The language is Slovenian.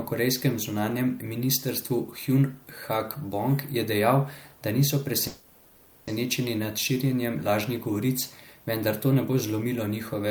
severnokorejskem zunanjem ministrstvu Hjun Hak Bong je dejal, da niso presenečeni nad širjenjem lažnih govoric, vendar to ne bo zlomilo njihove